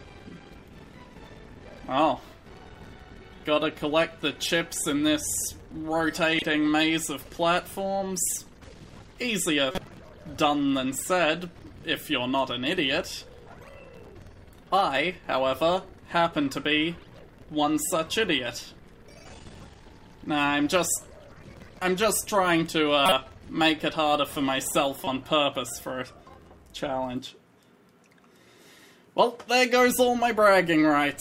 Oh. Gotta collect the chips in this rotating maze of platforms. Easier done than said, if you're not an idiot. I, however, happen to be one such idiot. Nah, I'm just... I'm just trying to, uh, make it harder for myself on purpose for a challenge. Well, there goes all my bragging rights.